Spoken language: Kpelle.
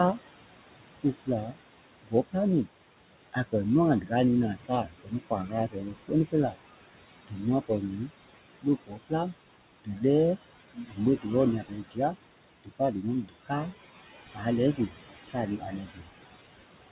e kulaa gɔɔ-pîlanii a kɛ̀ nûa ŋai dí káa nii naa saa gɛ ni kwa Ɣâla seɣe fe kpɛ́ni fêi la di ńûai pɔlɔ-ŋai ɓé gɔɔ-pîlaŋ dílɛɛ m̀ôi díwɔ̂ nîa-pɛlɛɛ dia di pá dí ŋɔnɔ di kaa a lɛ́ɛ zu saa ŋí a ŋaŋ seri.